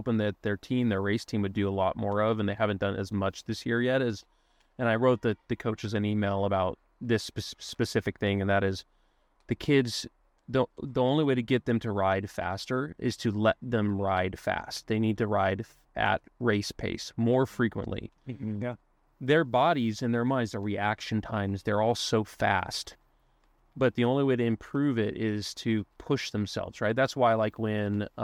hoping that their team, their race team, would do a lot more of, and they haven't done as much this year yet. Is and I wrote the the coaches an email about this specific thing, and that is the kids. the The only way to get them to ride faster is to let them ride fast. They need to ride at race pace more frequently. Mm-hmm. Yeah. Their bodies and their minds, their reaction times, they're all so fast but the only way to improve it is to push themselves, right? That's why, like, when